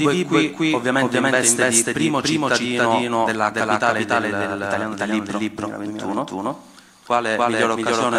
di Vibo è qui ovviamente in veste di primo cittadino della capitale del, italiana del libro 2021. Quale migliore